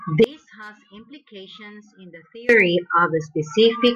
theory of the specific